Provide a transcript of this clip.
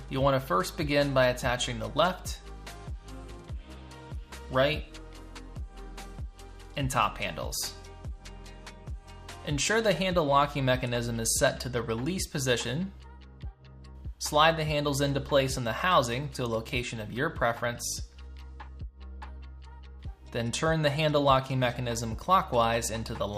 you'll want to first begin by attaching the left, right, and top handles. Ensure the handle locking mechanism is set to the release position. Slide the handles into place in the housing to a location of your preference. Then turn the handle locking mechanism clockwise into the